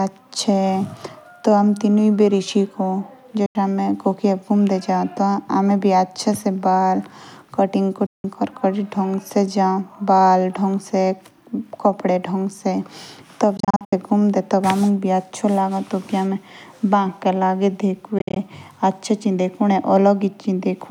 अच्छा लागो ता।